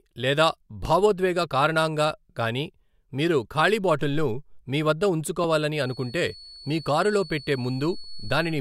లేదా భావోద్వేగ కారణాంగా గానీ మీరు ఖాళీ బాటిల్ను మీ వద్ద ఉంచుకోవాలని అనుకుంటే, మీ కారులో పెట్టే ముందు దానిని